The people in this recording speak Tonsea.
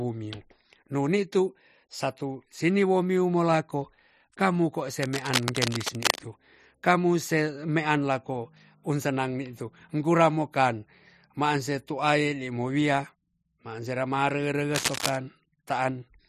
kawumiu nunitu satu siniwomi mulako kamu ko seme'an tendis mitu kamu se mean lako un senang mi'tu kurang mokan marse to ae le mo wiyah man zerama rege-rege sokan taan